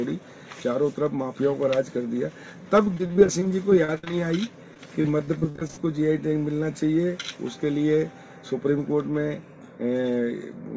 छोड़ी चारों तरफ माफियाओं का राज कर दिया तब दिग्विजय सिंह जी को याद नहीं आई कि मध्य प्रदेश को जीआई टैंक मिलना चाहिए उसके लिए सुप्रीम कोर्ट में वो